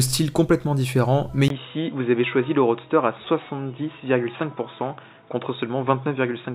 styles complètement différents, mais ici vous avez choisi le roadster à 70,5% contre seulement 29,5%